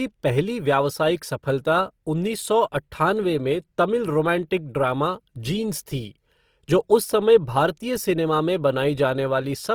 पहली व्यावसायिक सफलता उन्नीस सौ अट्ठानवे में तमिल रोमांटिक ड्रामा जींस थी, जो उस समय भारतीय सिनेमा में बनाई जाने वाली